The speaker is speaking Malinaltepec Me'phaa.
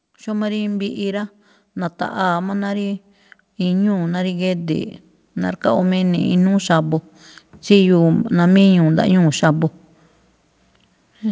Xómá rí mbiꞌi rá, na̱ta̱ꞌaa̱ má ná rí iñúu̱ ná rí géde̱e̱ꞌ, narkaꞌ ine̱e̱ꞌ inúú xa̱bo̱, tsíyoo̱ namíñuu̱ ndaꞌñúu̱ xa̱bo̱.